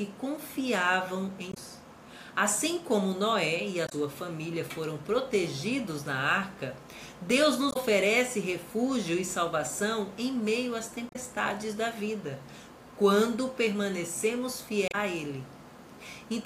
que confiavam em Deus. Assim como Noé e a sua família foram protegidos na arca, Deus nos oferece refúgio e salvação em meio às tempestades da vida, quando permanecemos fiéis a Ele. Então